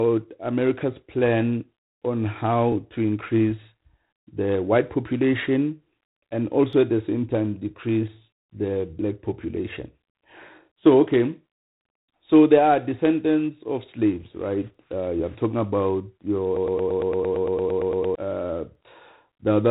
about America's plan on how to increase the white population and also at the same time decrease the black population. So, okay. So there are descendants of slaves, right? Uh, are talking about your uh, the other